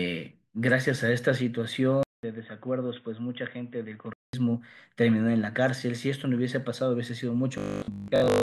eh, gracias a esta situación de desacuerdos, pues mucha gente del correísmo terminó en la cárcel. Si esto no hubiese pasado, hubiese sido mucho más complicado.